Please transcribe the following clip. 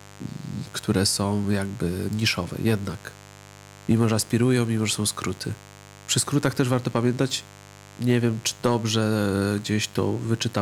mm, które są jakby niszowe. Jednak, mimo że aspirują, mimo że są skróty. Przy skrótach też warto pamiętać, nie wiem, czy dobrze gdzieś to wyczytałem,